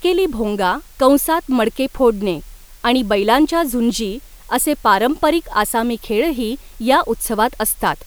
टेकेली भोंगा कंसात मडके फोडणे आणि बैलांच्या झुंजी असे पारंपरिक आसामी खेळही या उत्सवात असतात.